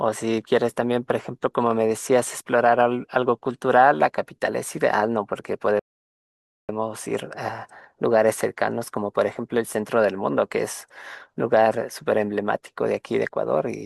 O si quieres también, por ejemplo, como me decías, explorar al- algo cultural, la capital es ideal, ¿no? Porque podemos ir a lugares cercanos como por ejemplo el centro del mundo, que es un lugar súper emblemático de aquí de Ecuador